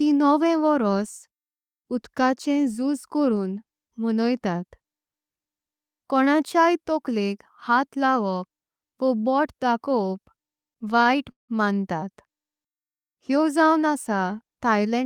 तिं नवव। वर्स उदकाचे झुज करून मणयतात क्न्णाच्या। ई तोकले क्त्थ लावप वा बोट धाकवप वैत्त मंयतात। हेव जावन असा